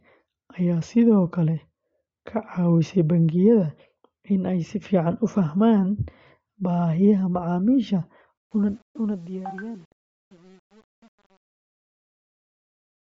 ayaa sidoo kale ka caawisay bangiyada in ay si fiican u fahmaan baahiyaha macaamiisha una diyaariyaan adeegyo la habeeyey oo la